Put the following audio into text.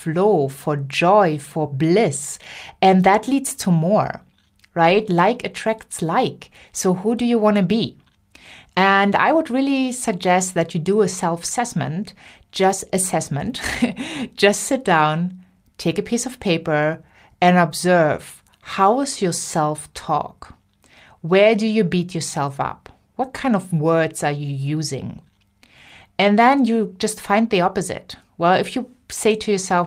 flow, for joy, for bliss. And that leads to more right? Like attracts like. So who do you want to be? And I would really suggest that you do a self assessment, just assessment. just sit down, take a piece of paper, and observe how is your self talk? Where do you beat yourself up? What kind of words are you using? And then you just find the opposite. Well, if you say to yourself,